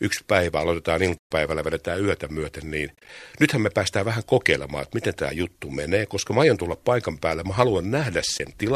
yksi päivä, aloitetaan iltapäivällä, vedetään yötä myöten. Niin nythän me päästään vähän kokeilemaan, että miten tämä juttu menee, koska mä aion tulla paikan päälle. Mä haluan nähdä sen